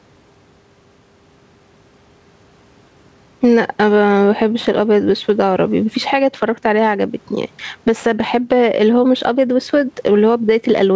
لا ما بحبش الابيض واسود عربي مفيش حاجه اتفرجت عليها عجبتني يعني بس بحب اللي هو مش ابيض واسود اللي هو بدايه الالوان